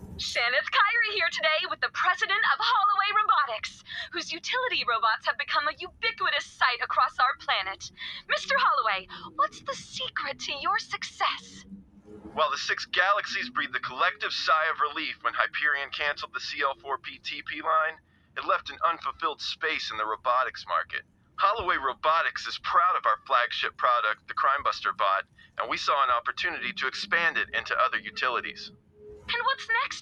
And it's Kyrie here today with the president of Holloway Robotics, whose utility robots have become a ubiquitous across our planet. Mr. Holloway, what's the secret to your success? While the six galaxies breathed a collective sigh of relief when Hyperion canceled the CL4PTP line, it left an unfulfilled space in the robotics market. Holloway Robotics is proud of our flagship product, the Crimebuster bot, and we saw an opportunity to expand it into other utilities. And what's next